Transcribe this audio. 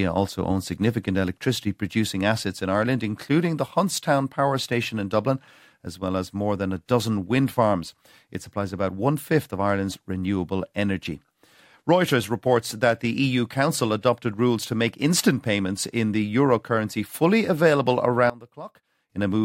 also owns significant electricity producing assets in Ireland, including the Huntstown Power Station in Dublin, as well as more than a dozen wind farms. It supplies about one fifth of Ireland's renewable energy. Reuters reports that the EU Council adopted rules to make instant payments in the euro currency fully available around the clock in a move